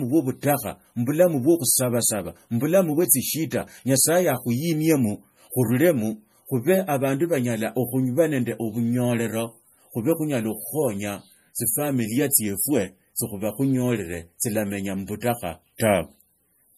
bwa butakha, mubulamu bwa khusabasaba mubulamu bwe tsishida nyasaye akhuiniema khusulema khube abandu banyala khuba nanda obunyelela, khubi khunyala khukhonya tsiramilia tsiofwe, tsikhuba khunyorire tsilaminya mubutakha tawe.